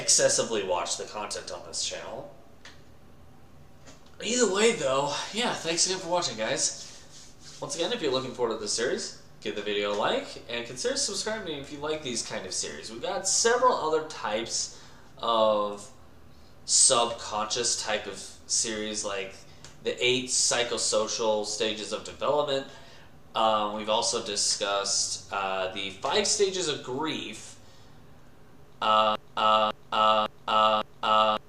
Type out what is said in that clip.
excessively watch the content on this channel. Either way, though, yeah, thanks again for watching, guys. Once again, if you're looking forward to this series, give the video a like, and consider subscribing if you like these kind of series. We've got several other types of subconscious type of series, like the eight psychosocial stages of development. Um, we've also discussed uh, the five stages of grief, um,